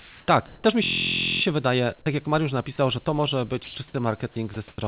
Tak, też mi się wydaje, tak jak Mariusz napisał, że to może być czysty marketing ze